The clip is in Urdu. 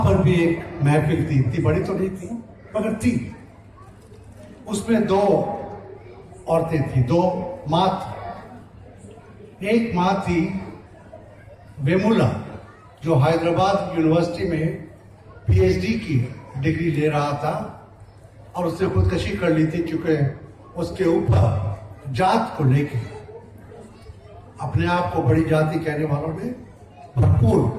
پر بھی ایک محفل تھی اتنی بڑی تو نہیں تھی مگر تھی اس میں دو عورتیں دو ماں تھی ایک ماں تھی ویمولا جو حیدرآباد یونیورسٹی میں پی ایچ ڈی کی ڈگری لے رہا تھا اور اس نے خودکشی کر لی تھی کیونکہ اس کے اوپر جات کو لے کے اپنے آپ کو بڑی جاتی کہنے والوں نے بھرپور